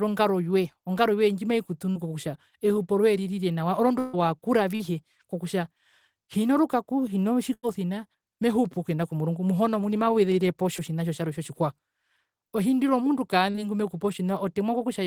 rongaro yoye, ongaro yoye ondjimaikutunu kokutja ehupo roye ririre nawa orondu ove wayakura avihe kokutja hinorukaku, hinotjikausina, mehupu okuyenda komurungu, muhona omuni mawezerepo otjina itjotjarwe tjo otjikwao. Ohindirwa omundu kaani ngumekupe otjina otemwa kutja